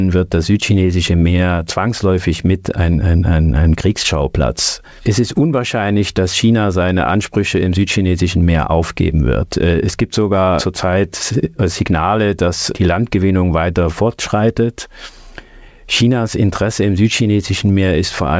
wird das südchinesische Meer zwangsläufig mit ein, ein, ein, ein Kriegsschauplatz. Es ist unwahrscheinlich, dass China seine Ansprüche im südchinesischen Meer aufgeben wird. Äh, es gibt sogar zurzeit äh, Signale, dass die Landgewinnung weiter fortschreitet. Chinas Interesse im südchinesischen Meer ist vor allen